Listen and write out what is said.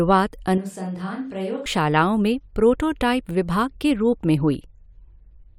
शुरूआत अनुसंधान प्रयोगशालाओं में प्रोटोटाईप विभाग के रूप में हुई।